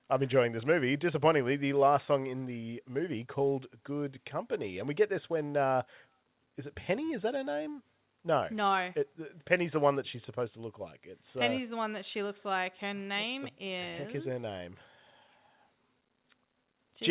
I'm enjoying this movie. Disappointingly, the last song in the movie called "Good Company," and we get this when uh, is it Penny? Is that her name? No, no. It, it, Penny's the one that she's supposed to look like. It's uh, Penny's the one that she looks like. Her name is. Heck is her name?